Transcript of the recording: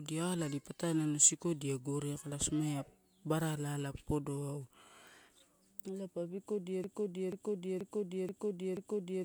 alodia ala adi patalo nalo sikodia gore akalasoma, ea barala ala popodoauru, elae pa pikodia,